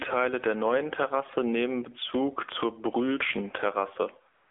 Teile der Neuen Terrasse nehmen Bezug zur Brühlschen Terrasse.